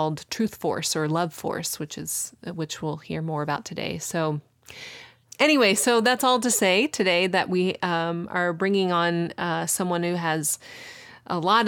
truth force or love force, which is which we'll hear more about today. So anyway, so that's all to say today that we um, are bringing on uh, someone who has a lot